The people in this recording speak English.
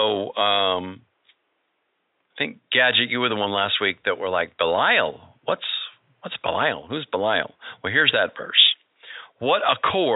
So, um, I think Gadget, you were the one last week that were like Belial. What's what's Belial? Who's Belial? Well, here's that verse. What accord